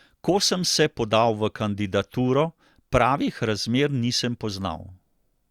Ko sem se podal v kandidaturo, pravih razmer nisem poznal.